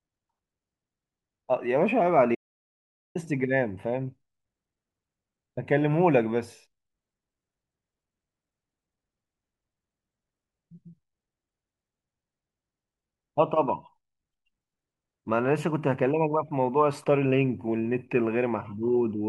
اه يا باشا عيب عليه الانستجرام فاهم هكلمهولك بس اه طبعا ما انا لسه كنت هكلمك بقى في موضوع ستار لينك والنت الغير محدود